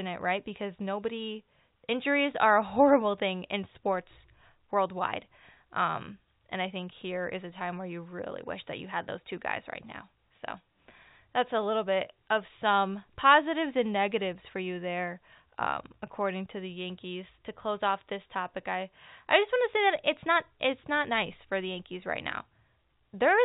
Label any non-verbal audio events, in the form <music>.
right? Because nobody, injuries are a <laughs> horrible thing in sports worldwide. Um, and I think here is a time where you really wish that you had those two guys right now. So that's a little bit of some positives and negatives for you there um, according to the Yankees. To close off this topic, I I just want to say that it's not it's not nice for the Yankees right now. They're in